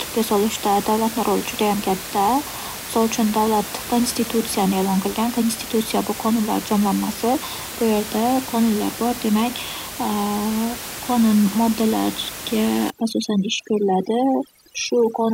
tartibga solishda davlatni roli judayam katta. Misol uchun, davlat konstitutsiyani e'lon qilgan. Konstitutsiya bu - qonunlar jamlanmasi. Bu yerda qonunlar bor, demak qonun- moddalarga asosan ish ko'riladi. Shu qonun-